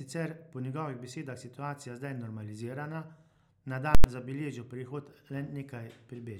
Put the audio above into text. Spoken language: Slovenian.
sicer po njegovih besedah situacija zdaj normalizirana, na dan zabeležijo prihod le nekaj